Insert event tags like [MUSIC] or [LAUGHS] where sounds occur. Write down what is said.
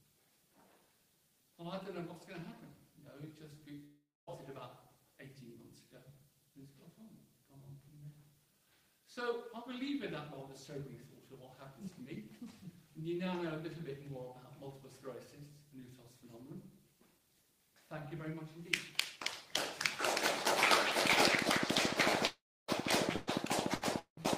And I don't know what's going to happen. You know, it just it started about 18 months ago, and it's got on, gone on from there. So I believe in that that rather sobering thought of what happens to me. and [LAUGHS] you now know a little bit more about multiple sclerosis, the Uhthoff's phenomenon. Thank you very much indeed.